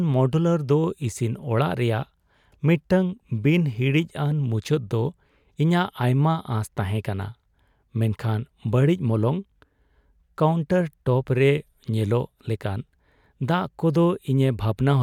modular ᱫᱚ ᱤᱥᱤᱱ ᱚᱲᱟᱜ ᱨᱮᱭᱟᱜ ᱢᱤᱫᱴᱟᱝ ᱵᱤᱱ ᱦᱤᱲᱤᱡᱼᱟᱱ ᱢᱩᱪᱟᱹᱫ ᱫᱚ ᱤᱧᱟᱹᱜ ᱟᱭᱢᱟ ᱟᱸᱥ ᱛᱟᱦᱮᱸ ᱠᱟᱱᱟ, ᱢᱮᱱᱠᱷᱟᱱ ᱵᱟᱹᱲᱤᱡ ᱢᱚᱞᱚᱝ , ᱠᱟᱣᱩᱱᱴᱟᱨᱴᱚᱯ ᱨᱮ ᱧᱮᱞᱚᱜ ᱞᱮᱠᱟᱱ ᱫᱟᱜ ᱠᱚᱫᱚ ᱤᱧᱮ ᱵᱷᱟᱵᱱᱟ